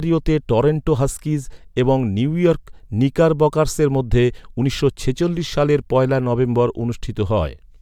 অন্টারিওতে Toronto Huskies এবং New York নিকারবকার্সের মধ্যে উনিশশো ছেচল্লিশ সালের পয়লা নভেম্বর অনুষ্ঠিত হয়।